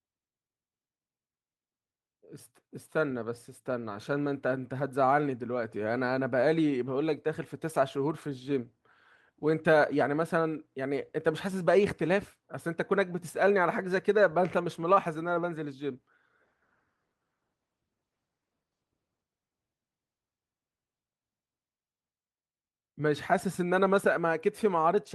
است... استنى بس استنى عشان ما انت انت هتزعلني دلوقتي انا انا بقالي بقول لك داخل في تسع شهور في الجيم وانت يعني مثلا يعني انت مش حاسس باي اختلاف اصل انت كونك بتسألني على حاجة زي كده يبقى انت مش ملاحظ ان انا بنزل الجيم مش حاسس ان انا مثلا ما كتفي ما عارضش